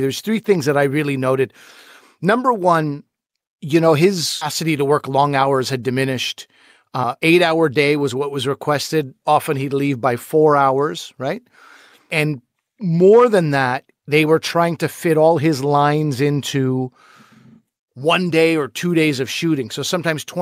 there's three things that I really noted. Number one, you know, his capacity to work long hours had diminished. Uh, eight hour day was what was requested. Often he'd leave by four hours, right? And more than that, they were trying to fit all his lines into one day or two days of shooting. So sometimes